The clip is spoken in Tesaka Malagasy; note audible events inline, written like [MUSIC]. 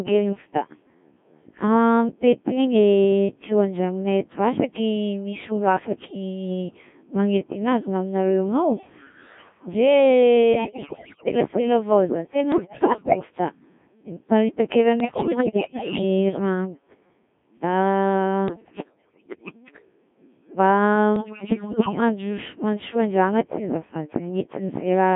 manelingeligny fy da, [HESITATION] mitete ny tuyau an-dragnonay atoy, asa ky misy olo afaky magnety anazy ny amignareo agnao! Ndre selasela avao zah, tegna azafady rô fa da miparitaky eragn'ny tragno e ragno da [NOISE] mba mandroso- mandrosoà an-dragno aty azafady hagnety an'izay